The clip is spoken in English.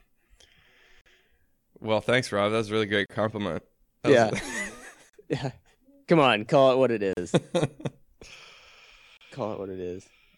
Well, thanks, Rob. That was a really great compliment. That yeah. Was... yeah. Come on, call it what it is. call it what it is.